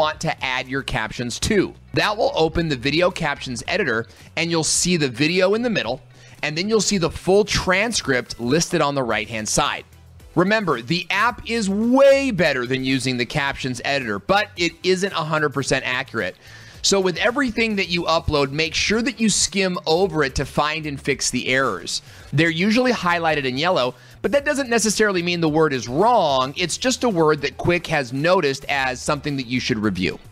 want to add your captions to. That will open the video captions editor and you'll see the video in the middle and then you'll see the full transcript listed on the right hand side. Remember, the app is way better than using the captions editor, but it isn't 100% accurate. So with everything that you upload, make sure that you skim over it to find and fix the errors. They're usually highlighted in yellow, but that doesn't necessarily mean the word is wrong. It's just a word that Quicc has noticed as something that you should review.